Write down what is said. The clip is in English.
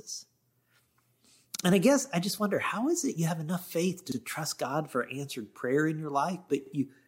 and I guess I just wonder how is it you have enough faith to trust God for answered prayer in your life, but you